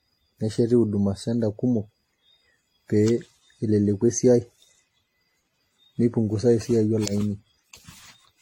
nesheti huduma center kumok. pee eleleku esiai, nipungusae esiai olaini.